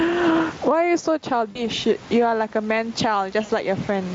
why you so childish you are like a man child just like your friend